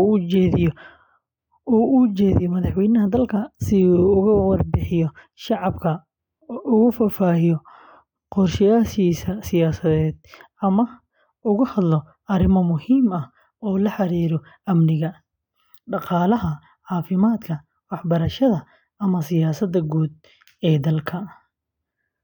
uu jeediyo madaxweynaha dalka si uu ugu warbixiyo shacabka, ugu faahfaahiyo qorshayaashiisa siyaasadeed, ama uga hadlo arrimo muhiim ah oo la xiriira amniga, dhaqaalaha, caafimaadka, waxbarashada, ama siyaasadda guud ee dalka.